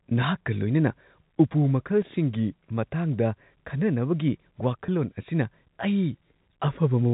ꯅꯍꯥꯛꯀ ꯂꯣꯏꯅꯅ ꯎꯄꯨ ꯃꯈꯜꯁꯤꯡꯒꯤ ꯃꯇꯥꯡꯗ ꯈꯟꯅꯅꯕꯒꯤ ꯋꯥꯈꯜꯂꯣꯟ ꯑꯁꯤꯅ ꯑꯩ ꯑꯐꯕ